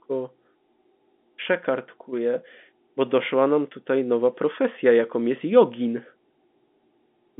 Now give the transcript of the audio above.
przekartkuję, bo doszła nam tutaj nowa profesja, jaką jest jogin.